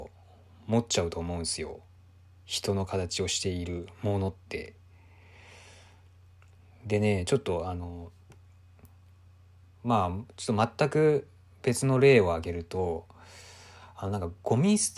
持っちゃうと思うんすよ人の形をしているものって。でねちょっとあのまあちょっと全く別の例を挙げるとあのなんかゴミ捨